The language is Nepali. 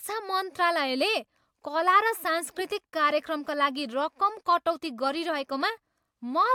मन्त्रालयले कला र सांस्कृतिक कार्यक्रमका लागि रकम कटौती गरिरहेकोमा म